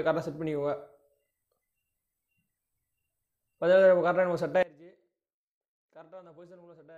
கரெக்டாக செட் பண்ணிக்கோங்க பதினாலு கரெக்டாக நம்ம செட் ஆயிடுச்சு கரெக்டாக அந்த பொசிஷனுக்குள்ளே செட்